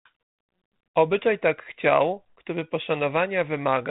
"Obyczaj tak chciał, który poszanowania wymagał,